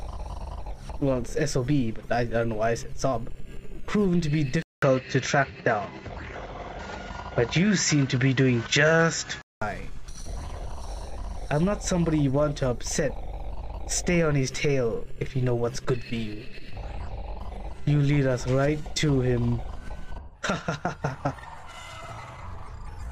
Well, it's SOB, but I don't know why I said sob. Proven to be difficult to track down. But you seem to be doing just fine. I'm not somebody you want to upset. Stay on his tail if you know what's good for you. You lead us right to him.